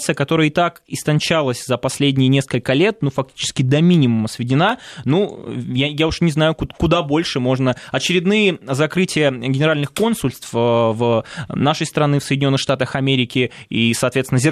которая и так истончалась за последние несколько лет, ну, фактически до минимума сведена, ну, я, я уж не знаю, куда больше можно. Очередные закрытия генеральных консульств а, в нашей страны, в Соединенных Штатах Америки и, соответственно,